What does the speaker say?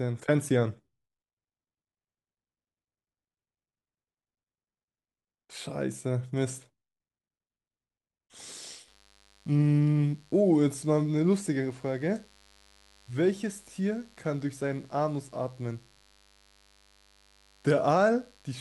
fancy an. Scheiße, Mist. Mm, oh, jetzt mal eine lustigere Frage. Welches Tier kann durch seinen Anus atmen? Der Aal, die